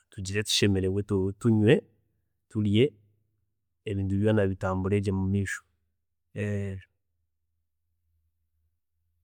tugire tushemererwe tunywe turye ebintu byoona bitambure gye mumeisho.